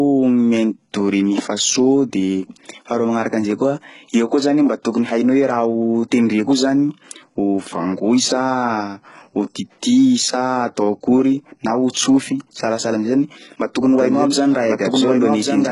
mihaino do re mi fa so de faharoa magnaraky an'izay koa, eo koa zany mba tokony hainao hoe raha ho tendreko io zany ho vangoy sa ho kitihy sa atao akory na ho tsofy sahasahala am'zay zany, mba tokony ho hainao aby zany raha iabiaby zao alohan'ny hitendry